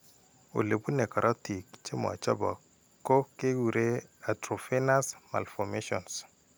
Ole bune karotiik che machopok ko kekure arteriovenous malformations .